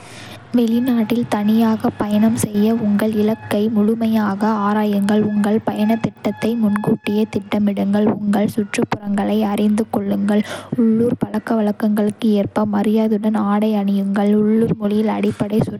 வெளிநாட்டில் தனியாகப் பயணம் செய்ய, உங்கள் இலக்கை முழுமையாக ஆராயுங்கள், உங்கள் பயணத் திட்டத்தை முன்கூட்டியே திட்டமிடுங்கள், உங்கள் சுற்றுப்புறங்களை அறிந்து கொள்ளுங்கள், உள்ளூர் பழக்கவழக்கங்களுக்கு ஏற்ப மரியாதையுடன் ஆடை அணியுங்கள். உள்ளூர் மொழியில் அடிப்படை